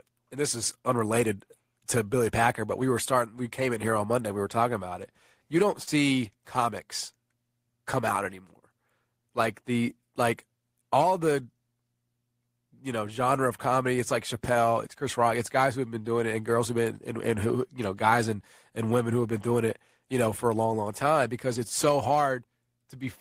and this is unrelated to Billy Packer, but we were starting, we came in here on Monday, we were talking about it. You don't see comics come out anymore. Like the, like all the, you know, genre of comedy, it's like Chappelle, it's Chris Rock, it's guys who have been doing it and girls who've been, and, and who, you know, guys and, and women who have been doing it, you know, for a long, long time because it's so hard to be